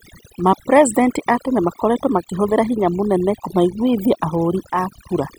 Mapresident aa tene makoritwo makihũthira hinya munene kumaiguithia ahũri aa kura.